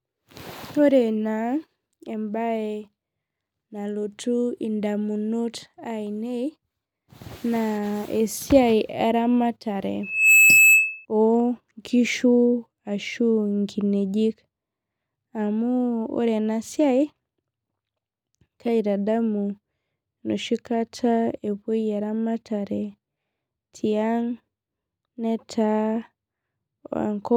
Ore naa embaye nalotu indamunot aainei naa esiai Eramatare oonkishu ashuu inkineji amu ore ena siai kaitatadamu enoshi kata epuo Eramatare tianga netaa enkop